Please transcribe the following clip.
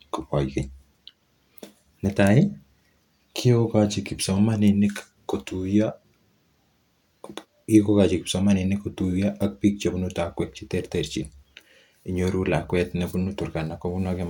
koboi keny. Netai kigokochi kipsomaninik kotuiyo ak biik chbeune takwek che terterchin. Inyoru lakwet nebunu Turkana, kobunu age